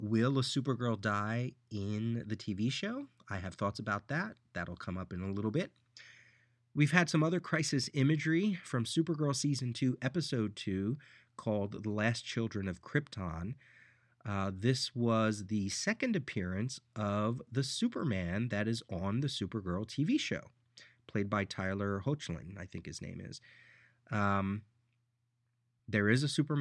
will a Supergirl die in the TV show? I have thoughts about that. That'll come up in a little bit. We've had some other crisis imagery from Supergirl Season 2, Episode 2, called The Last Children of Krypton. Uh, this was the second appearance of the Superman that is on the Supergirl TV show, played by Tyler Hoechlin, I think his name is. Um, there is a Superman